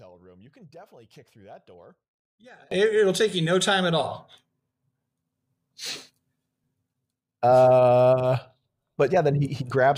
room. You can definitely kick through that door. Yeah, it, will take you no time at all. Uh, but yeah, then he, he grabs